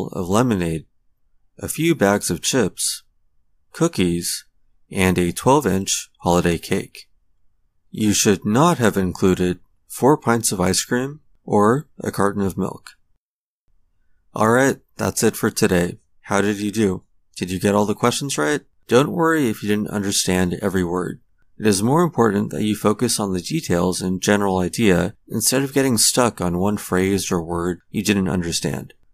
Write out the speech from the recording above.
of lemonade, a few bags of chips, cookies, and a 12 inch holiday cake. You should not have included four pints of ice cream or a carton of milk. Alright, that's it for today. How did you do? Did you get all the questions right? Don't worry if you didn't understand every word. It is more important that you focus on the details and general idea instead of getting stuck on one phrase or word you didn't understand.